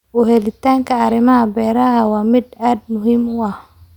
U heellanaanta arrimaha beeraha waa mid aad muhiim u ah.